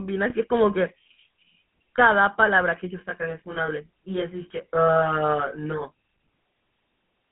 combinas y es como que cada palabra que ellos sacan es funable. Y es que, ah, no.